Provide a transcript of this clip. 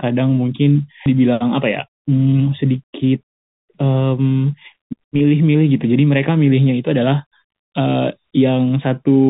kadang mungkin dibilang apa ya, hmm, sedikit em milih-milih gitu. Jadi mereka milihnya itu adalah eh, yang satu